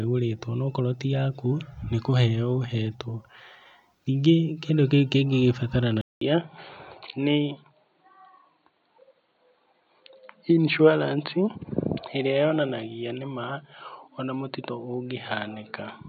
ĩgũrĩtwo onokorwo ti yaku nĩ kũheo ũhetwo. Ningĩ kĩndũ kĩu kĩngĩ gĩbataranagia nĩ, insurance ĩrĩa yonanagia nĩma ona mũtino ũngĩhanĩka